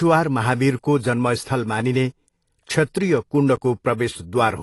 लछुआर महावीरको जन्मस्थल मानिने क्षत्रीय कुण्डको प्रवेशद्वार